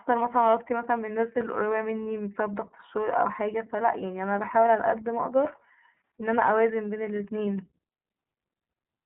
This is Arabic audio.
اخسر مثلا علاقتي مثلا بالناس القريبه مني بسبب ضغط الشغل او حاجه فلا يعني انا بحاول على قد ما اقدر ان انا اوازن بين الاتنين